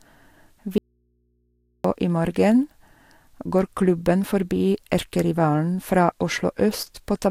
Vinner i morgen, går klubben forbi erkerivalen fra Oslo øst på